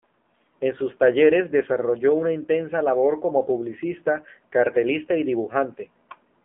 En sus talleres desarrolló una intensa labor como publicista, cartelista y dibujante.